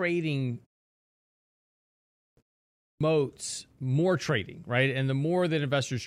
trading, promotes more trading, right? And the more that investors